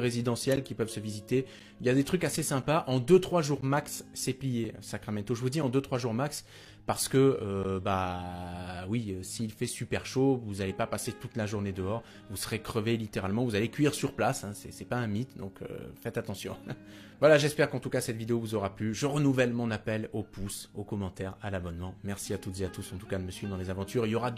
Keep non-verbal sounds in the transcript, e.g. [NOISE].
résidentiels qui peuvent se visiter. Il y a des trucs assez sympas. En 2-3 jours max, c'est plié. Sacramento, je vous dis, en 2-3 jours max, parce que euh, bah oui, euh, s'il fait super chaud, vous n'allez pas passer toute la journée dehors, vous serez crevé littéralement, vous allez cuire sur place, hein, c'est pas un mythe, donc euh, faites attention. [LAUGHS] voilà, j'espère qu'en tout cas cette vidéo vous aura plu, je renouvelle mon appel au pouce, au commentaire, à l'abonnement, merci à toutes et à tous en tout cas de me suivre dans les aventures, il y aura